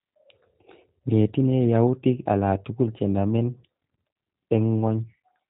Miten yautik alatugul chenamen eng ng'ony